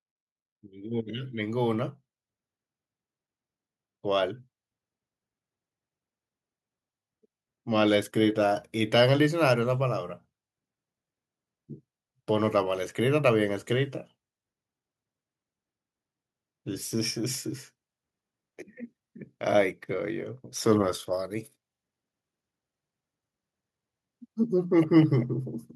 Ninguna, ninguna. ¿Cuál? Mal escrita. ¿Y está en el diccionario esa palabra? Pues no está mal escrita, está bien escrita. Ay, coño, eso no es funny.